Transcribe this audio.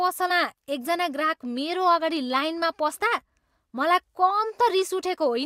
पसलमा एकजना ग्राहक मेरो अगाडि लाइनमा पस्दा मलाई कम त रिस उठेको होइन।